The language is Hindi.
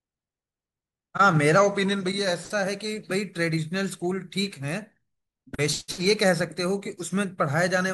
हाँ मेरा ओपिनियन भैया ऐसा है कि भाई ट्रेडिशनल स्कूल ठीक है निवेश ये कह सकते हो कि उसमें पढ़ाए जाने